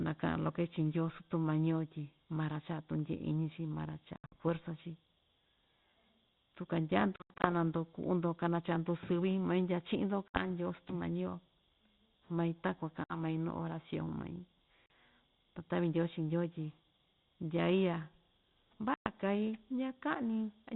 nakaꞌa loke chii ndyoo sutumañi‑yo tyi maa‑ra chaꞌa tundyeiñi chii maa‑ra chaꞌa fuerza chii tuu kandyaa‑ndo tanan‑do kuꞌu‑do kanachaa‑do sɨvɨ main ndya chiꞌin‑do, ndyoo stumañi‑yo mai takuan kaꞌan main nu oracion mai ta taꞌvi ndyoo chii ndyoo tyi ndyai a, vaꞌa kai ñakaꞌni, ta